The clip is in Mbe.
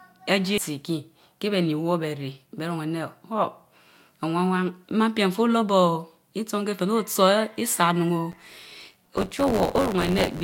alie tsi itui keh behnii woo huh! owan wan beh reh, ben mun anch. ibna piem pen dorbor o. itson keh feh neh otso eeh, isa onun o. ochowor Orun eneb